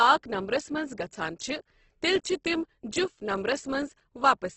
طاق نمبرَس منٛز گژھَان چھِ تیٚلہِ چھِ تِم جُفت نمبرَس منٛز واپس